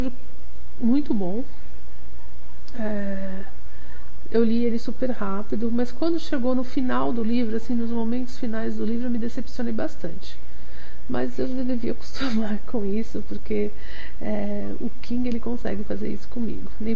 muito bom. É, eu li ele super rápido, mas quando chegou no final do livro, assim, nos momentos finais do livro, eu me decepcionei bastante. Mas eu já devia acostumar com isso, porque é, o King ele consegue fazer isso comigo. Nem